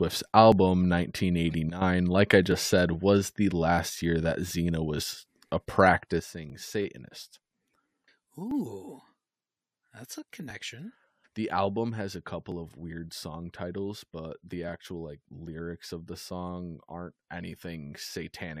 Swift's album 1989, like I just said, was the last year that Zeena was a practicing Satanist. Ooh, that's a connection the album has a couple of weird song titles, but the actual like lyrics of the song aren't anything satanically